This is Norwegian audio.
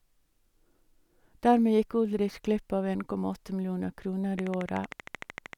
Dermed gikk Ullrich glipp av 1,8 millioner kroner i året.